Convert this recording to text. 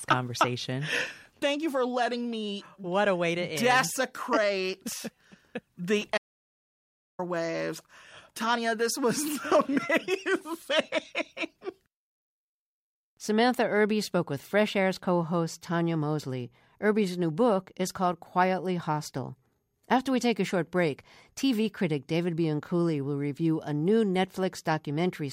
conversation. thank you for letting me. What a way to end. desecrate the airwaves. Tonya, this was amazing. Samantha Irby spoke with Fresh Air's co host Tonya Mosley. Irby's new book is called Quietly Hostile. After we take a short break, TV critic David Bianculli will review a new Netflix documentary